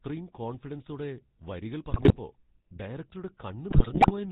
അത്രയും കോൺഫിഡൻസോടെ വരികൾ പറഞ്ഞപ്പോ ഡയറക്റ്ററുടെ കണ്ണു നിറഞ്ഞുപോയെന്നേ!